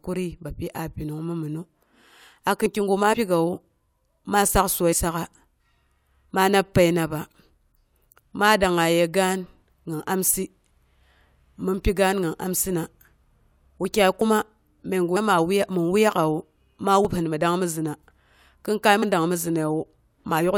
kurii bapyi a pinung mi mɨnnu, akim kigu maa pigawu, ma saksoii sak'a ma nabpəi naba, ma dangnga ye gaan gin amsɨ, min pigaan gin amsɨna, wukyai kuma mɓiguna mɨn wuyak'awu, ma wabhin mi dangmizɨna, kɨnkai dangmi zinəiwu, maa yuk